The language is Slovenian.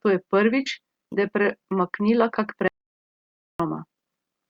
To je prvič, da je premaknila kak hroma.